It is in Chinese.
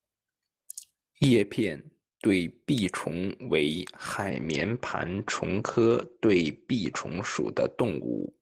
叶片对臂虫为海绵盘虫科对臂虫属的动物